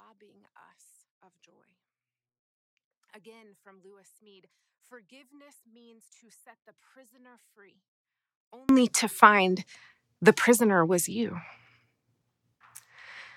robbing us of joy. Again, from Lewis Smedes forgiveness means to set the prisoner free, only to find the prisoner was you.